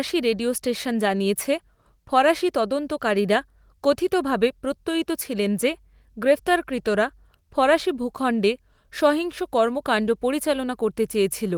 Radio station জানিয়েছে, ফরাসি তদন্তকারীরা কথিতভাবে প্রত্যয়িত ছিলেন যে গ্রেপ্তারকৃতরা ফরাসি ভূখণ্ডে সহিংস কর্মকাণ্ড পরিচালনা করতে চেয়েছিল।